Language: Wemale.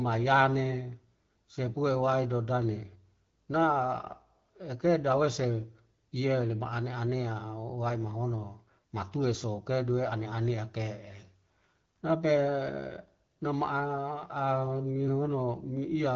mayane, sepue wai dodane, na eke dawese iyene maane anea wai mahono watue soke duwe ane anea ke'e, npe nama nihono, niiya